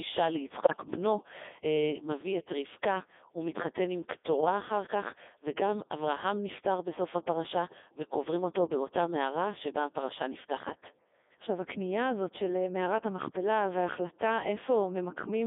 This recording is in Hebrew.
אישה ליצחק בנו, אה, מביא את רבקה, הוא מתחתן עם קטורה אחר כך, וגם אברהם נפטר בסוף הפרשה, וקוברים אותו באותה מערה שבה הפרשה נפתחת. עכשיו, הקנייה הזאת של אה, מערת המכפלה וההחלטה איפה ממקמים